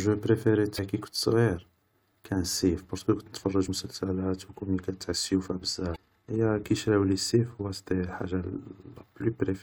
الجو بريفيري تاعي كي كنت صغير كان السيف, بارسكو كنت نتفرج مسلسلات و كوميكات تاع سيوفا بزاف, أيا كي شراولي سيف, هو سيتي الحاجا لا بلو